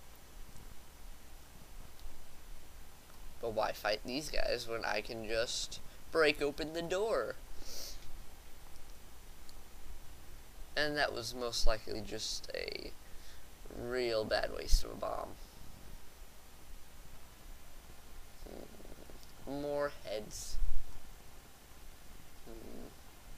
but why fight these guys when I can just break open the door and that was most likely just a real bad waste of a bomb more heads. Hmm.